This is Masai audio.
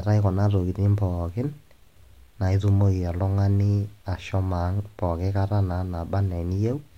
eatai Kuna tokitin pookin, naa itumoki oltung'ani ashomo aang' pooki kata naa nabaa ana eniyou,